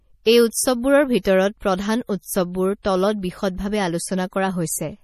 এই ঊৎসৱ বোৰৰ ভিতৰত প্ৰধান ঊৎসৱবোৰ তলত বিষদ ভাবে আলোচনা কৰা হৈছে